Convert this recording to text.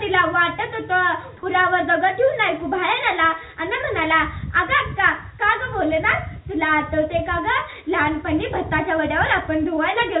तिला वाटत होतं उरावर दगड ठेवून ऐकू बाहेर आला अन्ना म्हणाला अगं अक्का का ग तुला आठवते का ग लहानपणी भत्ताच्या वड्यावर आपण धुवायला